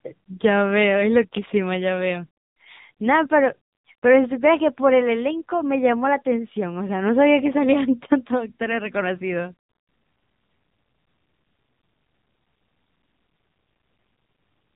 Ya veo, es loquísima, ya veo. Nada, pero, pero si supieras que por el elenco me llamó la atención, o sea, no sabía que salían tantos actores reconocidos.